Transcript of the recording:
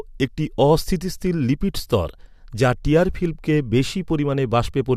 একটি অস্থিতিশীল লিপিড স্তর, যা টিয়ার ফিল্মকে বেশি পরিমাণে বাষ্পে